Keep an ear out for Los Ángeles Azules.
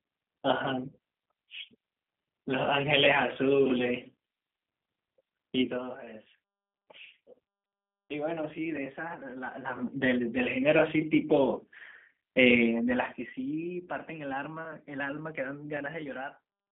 ajá. Los Ángeles Azules y todo eso. Y bueno, sí, de esas, la- la- del, del género así tipo, eh, de las que sí parten el alma, el alma que dan ganas de llorar,